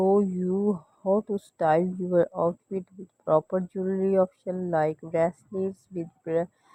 show you how to style your outfit with proper jewelry option like bracelets with mm,